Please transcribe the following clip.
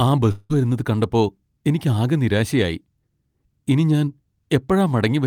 ആ ബസ് വരുന്നത് കണ്ടപ്പോ എനിക്ക് ആകെ നിരാശയായി . ഇനി ഞാൻ എപ്പോഴാ മടങ്ങി